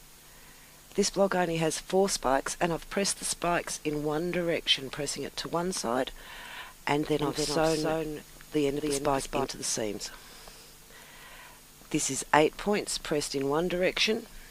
This block only has four spikes and I've pressed the spikes in one direction, pressing it to one side and then I've sewn the end of the spike into the seams. This is eight points pressed in one direction